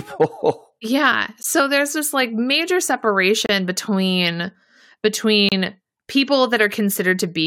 people. yeah. So there's this like major separation between between people that are considered to be